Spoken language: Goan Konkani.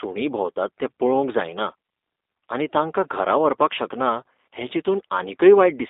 सुणीं भोंवतात तें पळोवंक जायना, आनी तांकां घरा व्हरपाक शकना हें चिंतून आनीकय वायट